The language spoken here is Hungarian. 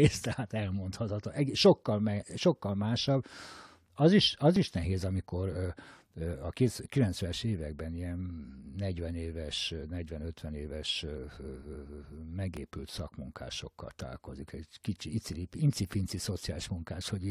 tehát elmondhatatlan, sokkal, sokkal másabb, az is, az is nehéz, amikor a 90-es években ilyen 40 éves, 40-50 éves megépült szakmunkásokkal találkozik, egy kicsi incifinci szociális munkás, hogy